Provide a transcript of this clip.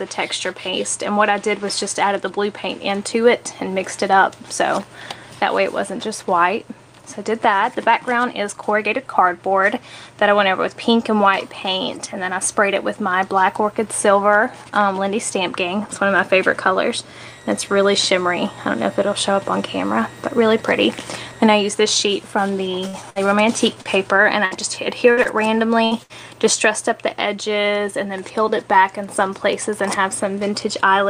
the texture paste. And what I did was just added the blue paint into it and mixed it up. So that way it wasn't just white. So I did that. The background is corrugated cardboard that I went over with pink and white paint. And then I sprayed it with my Black Orchid Silver um, Lindy Stamp Gang. It's one of my favorite colors. And it's really shimmery. I don't know if it'll show up on camera, but really pretty. Then I used this sheet from the Le Romantique paper and I just adhered it randomly just dressed up the edges and then peeled it back in some places and have some vintage eyelet